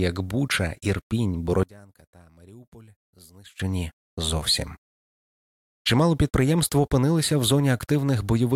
як Буча, Ірпінь, Бородянка та Маріуполь, знищені зовсім. Чимало підприємств опинилися в зоні активних бойових